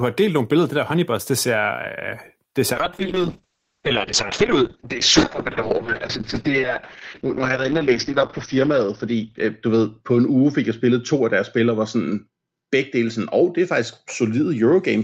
har delt nogle billeder af det der honeybus. Det ser, øh, det ser ret vildt ud. Eller det ser ret fedt ud. Det er super bedårende. Altså, det er, nu, nu har jeg været inde og læst lidt op på firmaet, fordi øh, du ved, på en uge fik jeg spillet to af deres spil, og var sådan begge dele sådan, og oh, det er faktisk solide Eurogames